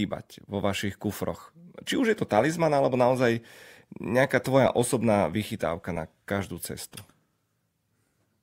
chýbať vo vašich kufroch. Či už je to talizman, alebo naozaj nejaká tvoja osobná vychytávka na každú cestu.